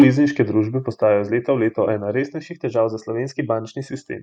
lizinške družbe postajajo iz leta v leto ena resnejših težav za slovenski bančni sistem.